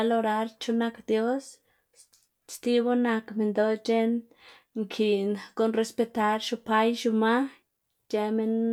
balorar chu nak dios, stibu nak minndoꞌ c̲h̲eꞌn nkiꞌn guꞌnn respetar xupa y xuma, ic̲h̲ë minn